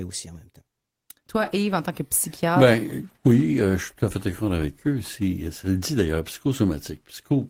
aussi en même temps. Toi, Yves, en tant que psychiatre. Ben, oui, euh, je suis tout à fait d'accord avec eux. Si, ça le dit d'ailleurs, psychosomatique, psycho,